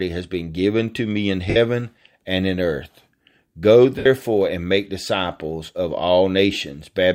has been given to me in heaven and in earth. Go therefore and make disciples of all nations,